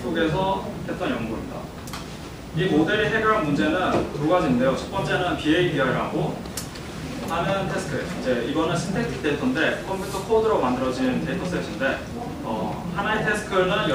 페이스북에서 했던 연구입니다. 이 모델이 해결한 문제는 두 가지인데요. 첫 번째는 BADI라고 하는 테스크 이제 이거는 신텍틱 데이터인데 컴퓨터 코드로 만들어진 데이터셋인데 어, 하나의 테스크는